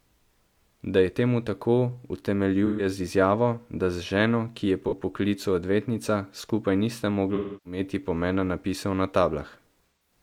Da je temu tako, utemeljuje z izjavo, da z ženo, ki je po poklicu odvetnica, skupaj nista mogla doumeti pomena napisov na tablah.